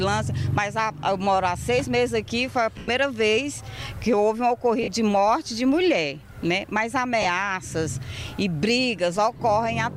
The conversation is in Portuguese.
vigilância, mas a, eu moro há seis meses aqui, foi a primeira vez que houve um ocorrido de morte de mulher né? Mas ameaças e brigas ocorrem a